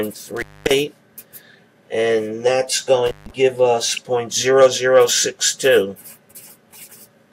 and that's going give us 0.0062.